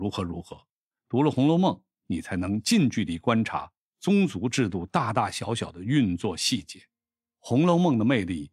如何如何，读了《红楼梦》你才能近距离观察宗族制度大大小小的运作细节。《红楼梦》的魅力